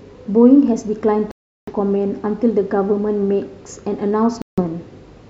Boeing has declined to comment until the government makes an announcement